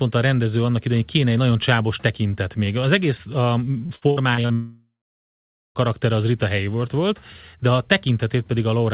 mondta a rendező annak idején, kéne egy nagyon csábos tekintet még. Az egész a formája, karaktere az Rita Hayworth volt, de a tekintetét pedig a Lauren